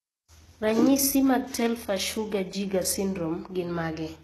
Ranyisi mag Telfer Sugar Jaeger syndrome gin mage?